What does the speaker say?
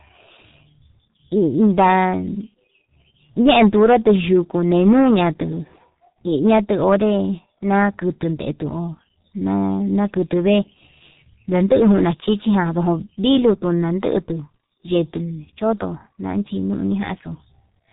ida'an yenduru xhetutu yeñunratuu, iñatuu onre nakundetu nakutu vee ndejujuna chichijan ho viluu n ndutu yetuu choto nanduninaxuu.